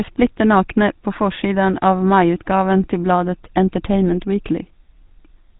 splitter nakne på forsiden av maiutgaven til bladet Entertainment Weekly.